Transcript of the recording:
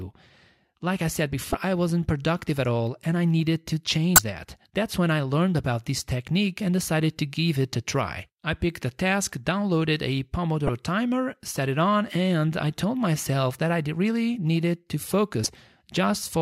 like I said before, I wasn't productive at all and I needed to change that. That's when I learned about this technique and decided to give it a try. I picked a task, downloaded a Pomodoro timer, set it on, and I told myself that I really needed to focus just